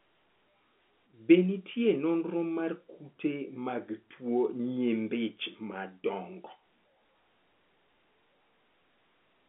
Be nitie nonro mar kute mag tuwo nyimbi ich madongo?